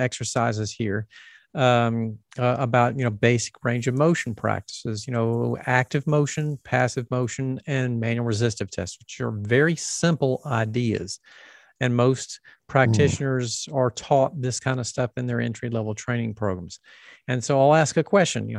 exercises here um, uh, about you know basic range of motion practices, you know active motion, passive motion, and manual resistive tests, which are very simple ideas and most mm. practitioners mm. are taught this kind of stuff in their entry level training programs and so i'll ask a question you know